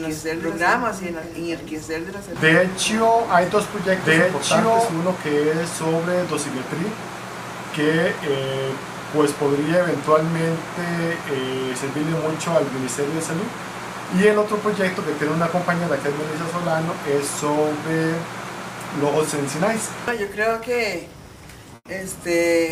los programas y en, el quehacer de la salud pública en el país. De hecho, hay dos proyectos importantes, uno que es sobre dosimetría, que eh, pues podría eventualmente eh, servirle mucho al Ministerio de Salud. Y el otro proyecto que tiene una compañera que es Melissa Solano es sobre los sensinais. Yo creo que este,